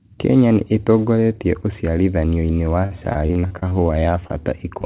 Kenya nĩtongoretie ũciarithanioine wa cai na kahũa ya bata